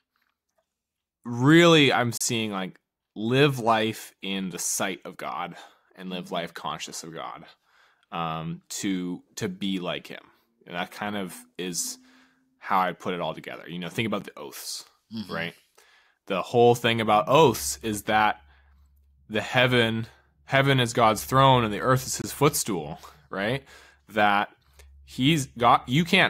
really I'm seeing like live life in the sight of God and live mm-hmm. life conscious of God um, to to be like Him, and that kind of is how I put it all together. You know, think about the oaths, mm-hmm. right? The whole thing about oaths is that the heaven heaven is God's throne and the earth is his footstool, right? That he's got you can't